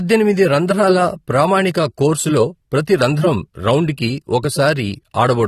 పద్దెనిమిది రంధ్రాల ప్రామాణిక కోర్సులోప్రతి రంధ్రం, రౌండుకి ఒకసారి ఆడబడుతుంది.